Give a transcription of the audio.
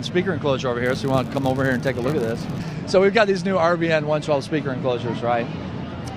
speaker enclosure over here. So you want to come over here and take a look at this. So we've got these new RBN 112 speaker enclosures, right?